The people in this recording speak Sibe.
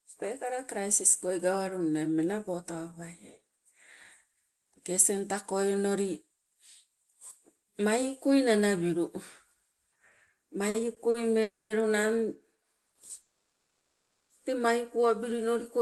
peekala crisis goi gawalunna menabotawabai. Care centre onoli mai ukui nanabilu, mai ukui melunang tee mai ukuwabilinoloko